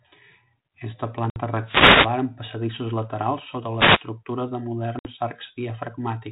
És de planta rectangular amb passadissos laterals sota l'estructura de moderns arcs diafragmàtics.